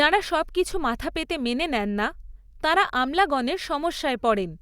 যাঁরা সবকিছু মাথা পেতে মেনে নেন না, তাঁরা আমলাগণের সমস্যায় পড়েন।